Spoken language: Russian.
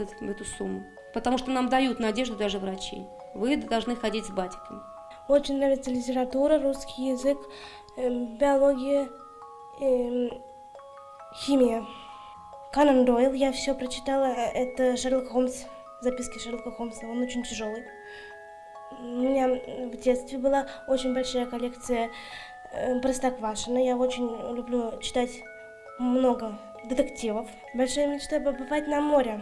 в эту сумму. Потому что нам дают надежду даже врачи. Вы должны ходить с батиком. Очень нравится литература, русский язык, эм, биология, эм, химия. Канон Дойл, я все прочитала, э, это Шерлок Холмс, записки Шерлока Холмса, он очень тяжелый. У меня в детстве была очень большая коллекция э, Простоквашина, я очень люблю читать много детективов. Большая мечта побывать на море.